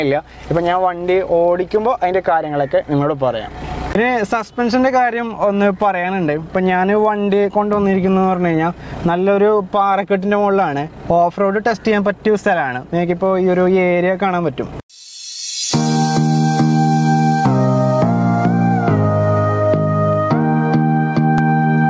ഇപ്പോൾ ഞാൻ വണ്ടി ഓടിക്കുമ്പോൾ അതിൻ്റെ കാര്യങ്ങളൊക്കെ നിങ്ങളോട് പറയാം ഇനി സസ്പെൻഷൻ്റെ കാര്യം ഒന്ന് പറയാനുണ്ട് ഇപ്പം ഞാൻ വണ്ടി കൊണ്ടുവന്നിരിക്കുന്നതെന്ന് പറഞ്ഞു കഴിഞ്ഞാൽ നല്ലൊരു പാറക്കെട്ടിൻ്റെ മുകളിലാണ് ഓഫ് റോഡ് ടെസ്റ്റ് ചെയ്യാൻ പറ്റിയ സ്ഥലമാണ് നിങ്ങൾക്കിപ്പോൾ ഈ ഒരു ഏരിയ കാണാൻ പറ്റും